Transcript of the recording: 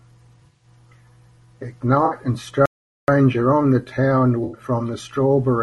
"Ignite" and "Stranger on the Town" from the "Strawberries"